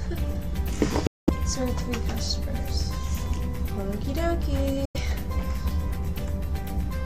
a try. Serve three customers. Okie dokie.